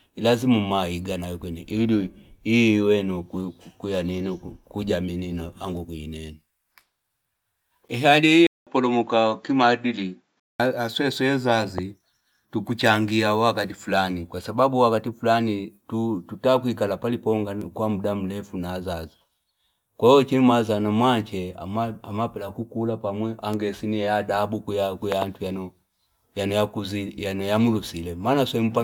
Ilazima nakwene umaiga kuyanina kujamii nina enge kuinena hali iyo ya kupolomoka kimaadili asweswe azazi tukuchangia wakati Fulani kwasababu wakati Fulani tutakwikala paliponga kwa muda mrefu na azazi kwahiyo chino umazana mwache amapela kukula pamwi enge asani adabu kuyandu yano yamulusile manaswemi